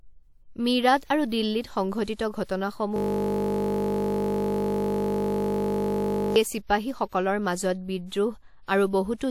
মীৰাট আৰু দিল্লীত সংঘটিত ঘটনাসমূহৰ যিয়ে চিপাহীসকলৰ মাজত বিদ্ৰোহ আৰু বহুতো